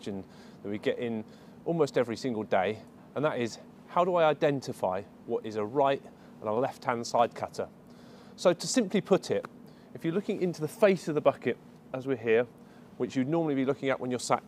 question that we get in almost every single day, and that is how do I identify what is a right and a left hand side cutter? So, to simply put it, if you're looking into the face of the bucket as we're here, which you'd normally be looking at when you're sat